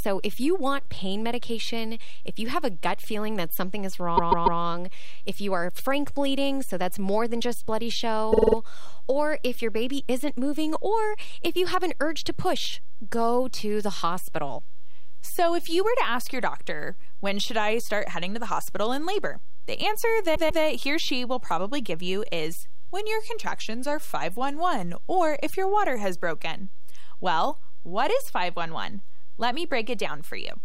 So, if you want pain medication, if you have a gut feeling that something is wrong, if you are frank bleeding, so that's more than just bloody show, or if your baby isn't moving, or if you have an urge to push, go to the hospital. So, if you were to ask your doctor, when should I start heading to the hospital in labor? The answer that he or she will probably give you is when your contractions are 511 or if your water has broken. Well, what is 511? Let me break it down for you.